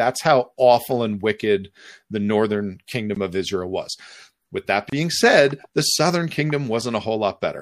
That's how awful and wicked the northern kingdom of Israel was. With that being said, the southern kingdom wasn't a whole lot better,